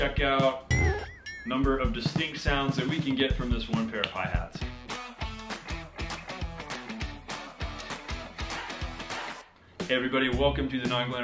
check out a number of distinct sounds that we can get from this one pair of hi-hats. Hey everybody, welcome to the Non-Glamorous